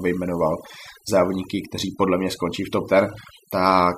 vyjmenoval závodníky, kteří podle mě skončí v top ten, tak